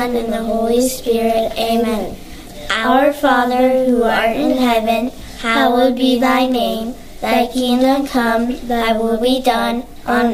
and the Holy Spirit. Amen. Our Father, who art in heaven, hallowed be thy name. Thy kingdom come, thy will be done, on